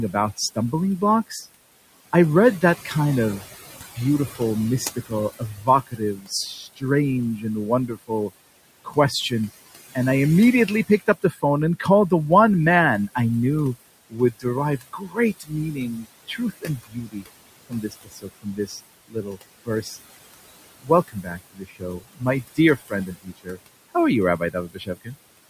about stumbling blocks? I read that kind of beautiful, mystical, evocative, strange, and wonderful question. And I immediately picked up the phone and called the one man I knew would derive great meaning, truth, and beauty from this pasuk, from this little verse. Welcome back to the show, my dear friend and teacher. How are you, Rabbi David Bashevkin?